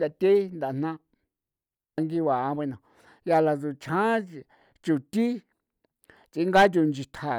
xinthathee ndajna ngigua ah bueno yaa la suchjan nche xuthi ts'ingaa thu nchithja